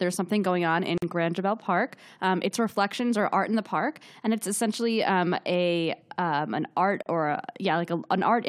there's something going on in Grand Park. Um, it's Reflections or Art in the Park, and it's essentially um, a um, an art or a, yeah, like a, an art